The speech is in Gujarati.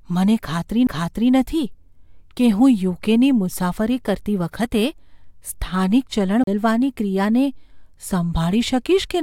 મને ખાતરી નથી કે હું યુ.કે.ની મુસાફરી કરતી વખતે સ્થાનિક ચલણ બદલવાની ક્રિયાને સંભાળી શકીશ કે